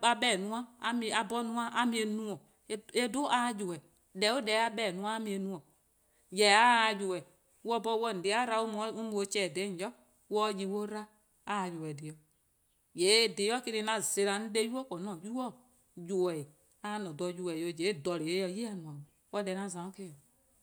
'bhorn a 'ye-a no a mu-eh no, :mor eh 'dhu a :ybeh-dih deh 'o deh a 'beh-dih-a no-a a mu-eh no, jorwor: :mor a se :ybeh-dih :mor an 'bhorn on 'ye :on 'dei' 'dba an mu or :chen 'do :on ybei on 'ye 'de yi on 'hye-or 'dba, a se :ybeh :dhih 'o, :yee' eh :korn dhih 'an zela 'an 'de-di-a 'dekorn :an-'a 'nynuu: :gwluhuh', :ybeh-dih-eh: :yee' jeh-a se 'yi-dih :nmor 'o, deh 'an za-a' eh-: 'o.